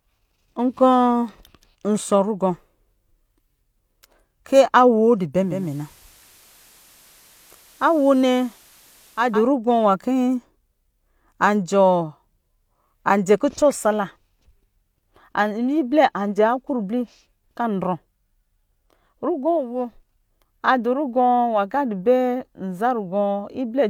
Nkɔ nsɔ rugɔ dɔ bɛ mɛ na, ke awo nɛ adu rugɔ nwa kɔ anjɛ wɔ anjɛ kucɔ sala iblɛ anjɛ aku ribli kɔ anrɔ rugɔ awo adɔ rugɔ nwa kɔ adu sɛ nza rugɔ iblɛ